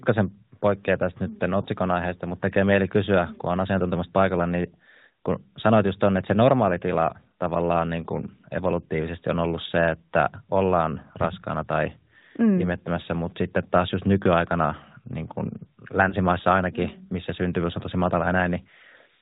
pikkasen poikkea tästä nyt otsikon aiheesta, mutta tekee mieli kysyä, kun on asiantuntemusta paikalla, niin kun sanoit just tuonne, että se normaali tila tavallaan niin kuin evolutiivisesti on ollut se, että ollaan raskaana tai mm. imettämässä, mutta sitten taas just nykyaikana niin kuin länsimaissa ainakin, missä syntyvyys on tosi matala ja näin, niin